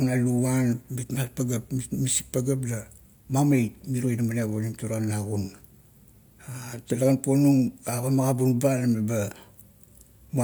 na luan, mitmat pagap. Misik pagap, la mameit, miro inaminiap onim toruan na kun. Talegan puonung, aga magabun ba meba-muana